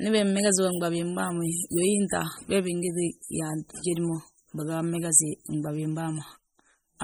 Ndi bimmegesi mo nɓabim bàa ma yóyin ta, we bingiti yaant, jédi mo, biga megesi nɓabin bàa ma;